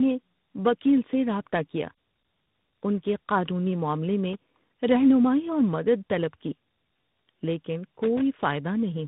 نے وکیل سے رابطہ کیا، ان کے قانونی معاملے میں رہنمائی اور مدد طلب کی، لیکن کوئی فائدہ نہیں